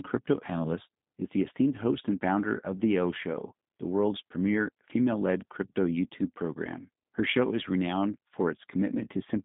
crypto analyst, is the esteemed host and founder of The O Show, the world's premier female led crypto YouTube program. Her show is renowned for its commitment to